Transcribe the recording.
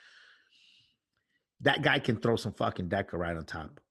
That guy can throw some fucking deca right on top